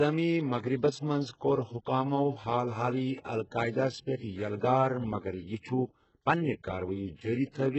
اِسلٲمی مغرِبس منٛز کوٚر حكامو حال حالٕے القاعِدا ہس پیٹھ یلغار، مگر یہِ چُھ پننہِ کارٕوٲیی جٲری تٔھٲوِتھ